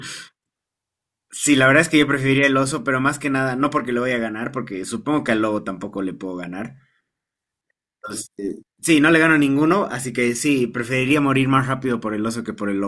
Sí, la verdad es que yo preferiría el oso, pero más que nada, no porque le voy a ganar, porque supongo que al lobo tampoco le puedo ganar. Este, sí, no le gano a ninguno, así que sí, preferiría morir más rápido por el oso que por el